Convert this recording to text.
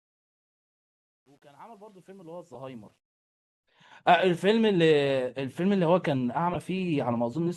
وكان عمل برضو فيلم اللي هو الزهايمر آه، الفيلم اللي الفيلم اللي هو كان اعمى فيه على ما اظن